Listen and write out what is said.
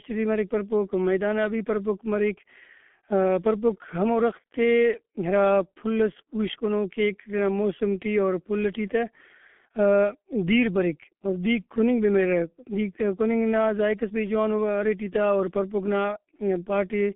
تے ٹی مریک پرپک میدانا بھی پرپک مریک پرپک ہمو رختے ہرا پھل ئس پوشکنو کیک تینا موسم ٹی اور پھل ٹی تہ دیر بریک اور دیرک کُننگ بھی مریرہ دیرک کُننگ نا ذائقس بھی جوانو ارے ٹی تہ اور پر پُک نا پاٹے